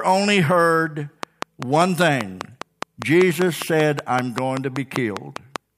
only heard one thing Jesus said, I'm going to be killed.